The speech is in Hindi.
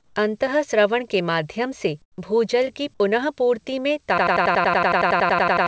अंतःस्रवण के माध्यम से भूजल की पुनःपूर्ति में